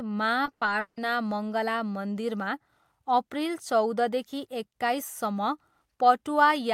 माँ पाटना मङ्गला मन्दिरमा अप्रिल चौधदेखि एक्काइससम्म पटुआ